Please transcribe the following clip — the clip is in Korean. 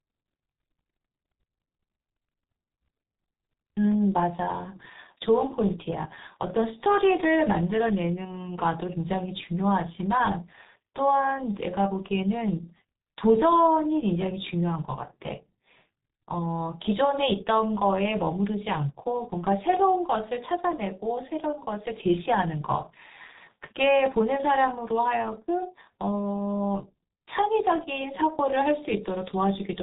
음, 맞아. 좋은 포인트야. 어떤 스토리를 만들어내는가도 굉장히 중요하지만 또한 내가 보기에는 도전이 굉장히 중요한 것 같아. 어, 기존에 있던 거에 머무르지 않고 뭔가 새로운 것을 찾아내고 새로운 것을 제시하는 것. 그게 보는 사람으로 하여금, 어, 창의적인 사고를 할 수 있도록 도와주기도